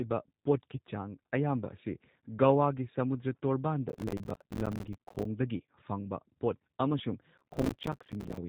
ꯄꯣꯠꯀꯤ ꯆꯥꯡ ꯑꯌꯥꯝꯕ ꯑꯁꯤ ꯒꯣꯋꯥꯒꯤ ꯁꯃꯨꯗ꯭ꯔ ꯇꯣꯔꯕꯥꯟꯗ ꯂꯩꯕ ꯂꯝꯒꯤ ꯈꯣꯡꯗꯒꯤ ꯐꯪꯕ ꯄꯣꯠ ꯑꯃꯁꯨꯡ ꯈꯣꯡꯆꯥꯛꯁꯤꯡ ꯌꯥꯎꯏ꯫